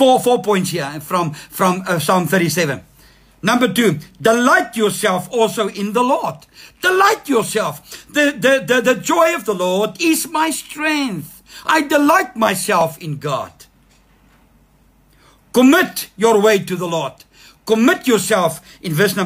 four, four points here from, from uh, Psalm 37. Number two, delight yourself also in the Lord. Delight yourself. The, the, the, the joy of the Lord is my strength. I delight myself in God. Commit your way to the Lord. Commit yourself in verse number